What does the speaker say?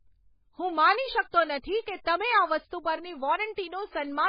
હું માની શકતો નથી કે તમે આ વસ્તુ પરની વોરંટીનું સન્માન